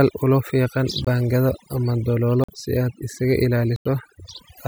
ulo fiiqan, baangado ama daloolo si aad isaga ilaaliso